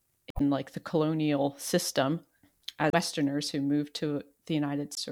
in like the colonial system as westerners who moved to the United